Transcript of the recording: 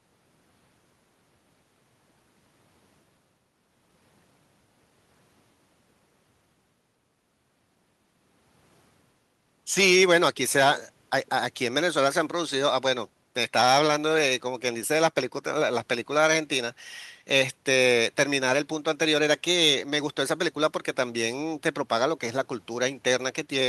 Sí, bueno, aquí se ha- a- a- aquí en Venezuela se han producido, ah, bueno, te estaba hablando de, como quien dice, de las películas, la- las películas argentinas. Este, terminar el punto anterior era que me gustó esa película porque también te propaga lo que es la cultura interna que